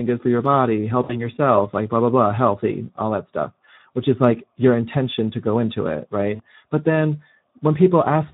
good for your body helping yourself like blah blah blah healthy all that stuff which is like your intention to go into it right but then when people ask